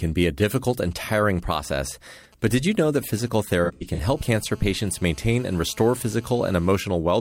can be a difficult and tiring process, but did you know that physical therapy can help cancer patients maintain and restore physical and emotional well